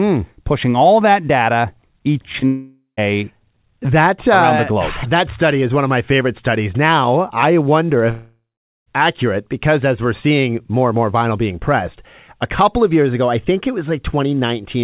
mm-hmm. pushing all that data each and day that uh, That study is one of my favorite studies. Now I wonder if accurate because as we're seeing more and more vinyl being pressed, a couple of years ago, I think it was like 2019